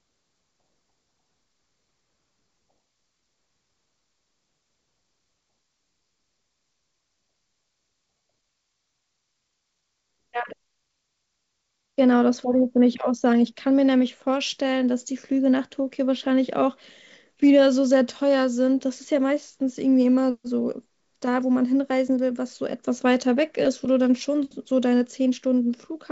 Genau, das wollte ich nämlich auch sagen. Ich kann mir nämlich vorstellen, dass die Flüge nach Tokio wahrscheinlich auch wieder so sehr teuer sind. Das ist ja meistens irgendwie immer so da, wo man hinreisen will, was so etwas weiter weg ist, wo du dann schon so deine zehn Stunden Flug